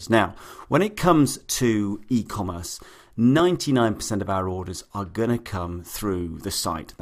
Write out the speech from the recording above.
Now, when it comes to e-commerce, 99% of our orders are going to come through the site.